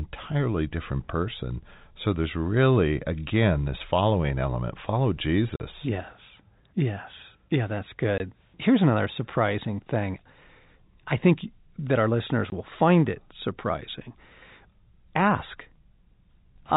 entirely different person. So there's really, again, this following element follow Jesus. Yes. Yes. Yeah, that's good. Here's another surprising thing. I think that our listeners will find it surprising. Ask.